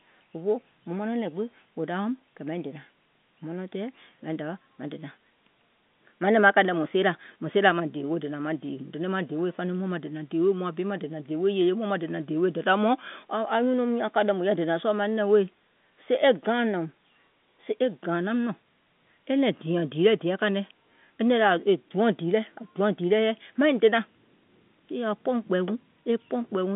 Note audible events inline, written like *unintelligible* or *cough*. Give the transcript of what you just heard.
moo, *unintelligible* manɛ̀ŋ maŋ kȧìŋ nɛ̀ mùŋ seelȧ sèè e gaȧŋ nɔ̀ùm, sèè e gȧȧŋ naum nɔ̀ŋ, e nɛ̀ŋ dùùnyȧŋ dìì lɛ kȧìŋ nɛ, e nɛ̀ŋ lɛ duɔŋ dìì lɛ yɛi, maiŋ dènȧŋ, e pɔɔ̀ùŋ kpɛ̀ɛ̀ùŋ